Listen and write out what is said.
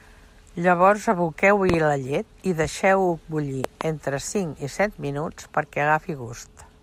Llavors aboqueu-hi la llet i deixeu-ho bullir entre cinc i set minuts perquè agafi gust.